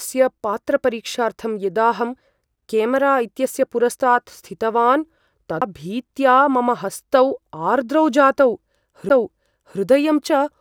पात्रपरीक्षार्थं यदाऽहं क्यामेरा इत्यस्य पुरस्तात् स्थितवान् तदा भीत्या मम हस्तौ आर्द्रौ जातौ, हृदयं च